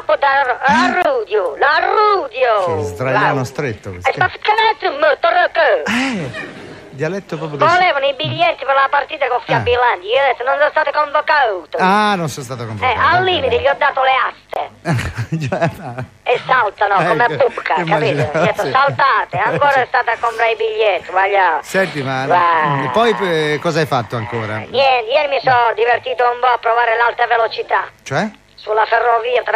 con l'arrudio, eh? l'arrudio. Sì, israeliano stretto. E sto ficcando un Eh dialetto proprio che... Volevano i biglietti per la partita con Fiabilandi, ah. io adesso non sono stato convocato. Ah, non sono stato convocato. Eh, al limite gli ho dato le aste. già, ah. e saltano ecco, come bucca, capito? Cioè, sì. Saltate, eh, ancora è stata a comprare i biglietti, sbagliato. Senti, ma Va. Mm, poi eh, cosa hai fatto ancora? Ieri, ieri mi sono divertito un po' a provare l'alta velocità. Cioè? Sulla ferrovia tra